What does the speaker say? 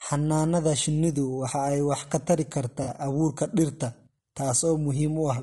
Xannaanada shinnidu waxa ay wax ka tari kartaa abuurka dhirta, taas oo muhiim u ah